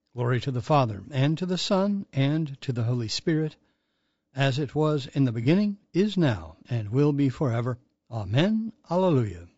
Glory to the Father, and to the Son, and to the Holy Spirit, as it was in the beginning, is now, and will be forever. Amen. Alleluia.